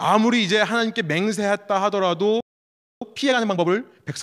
아무리 이제 하나님께 맹세했다 하더라도 피해가는 방법을